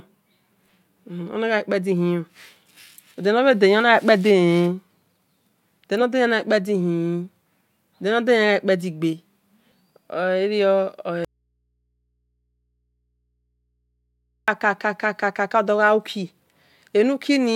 ede nobhe - deyale ona ghai kpede-lele ede nor dayanlen ona ghai kpedi hini edenor dayale ona ghai kpe di gbe irio kaka - ka-ka odoghie uki enu kini